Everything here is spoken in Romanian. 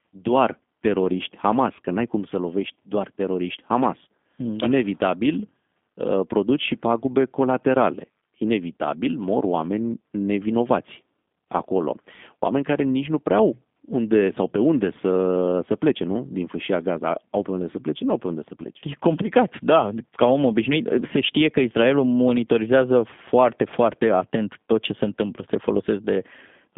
doar teroriști Hamas, că n-ai cum să lovești doar teroriști Hamas. Mm, da. Inevitabil uh, produci și pagube colaterale. Inevitabil mor oameni nevinovați acolo. Oameni care nici nu prea au unde sau pe unde să, să plece, nu? Din fâșia Gaza. Au pe unde să plece? Nu au pe unde să plece. E complicat, da. Ca om obișnuit, se știe că Israelul monitorizează foarte, foarte atent tot ce se întâmplă. Se folosesc de uh,